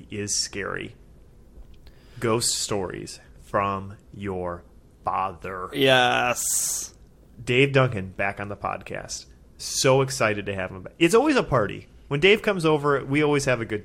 is scary. Ghost stories from your father. Yes. Dave Duncan back on the podcast. So excited to have him back. It's always a party. When Dave comes over, we always have a good